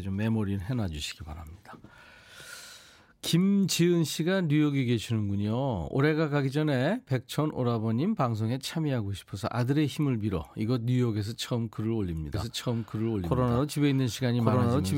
좀 메모리를 해놔 주시기 바랍니다. 김지은 씨가 뉴욕에 계시는군요. 올해가 가기 전에 백천 오라버님 방송에 참여하고 싶어서 아들의 힘을 빌어 이곳 뉴욕에서 처음 글을 올립니다. 코로나로 집에 있는 시간이 많아지면서